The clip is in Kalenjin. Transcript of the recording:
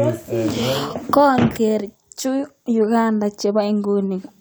Kooger chu Uganda chebo inguni